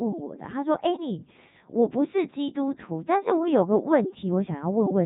问我的，他说：“ a m y 我不是基督徒，但是我有个问题，我想要问问